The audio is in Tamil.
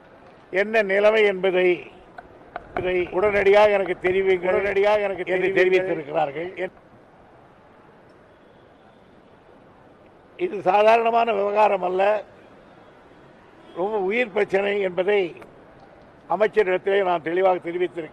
என்ன நிலைமை என்பதை உடனடியாக எனக்கு தெரிவிங்கள் என்று தெரிவித்திருக்கிறார்கள் இது சாதாரணமான விவகாரம் அல்ல ரொம்ப உயிர் பிரச்சனை என்பதை அமைச்சரிடத்திலே நான் தெளிவாக தெரிவித்திருக்கிறேன்